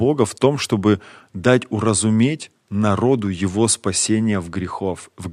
Бога в том, чтобы дать уразуметь народу его спасение в грехов, в